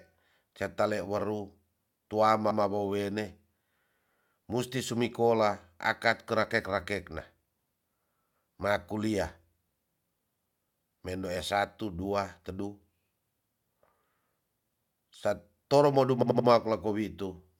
setale waru tuama wowene musti sumikola akat kerakek rakek na. ma kulia mendo s satu dua, tedu, sa toro mo dumak lako witu